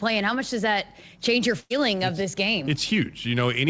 playing, how much does that change your feeling it's, of this game? It's huge. You know,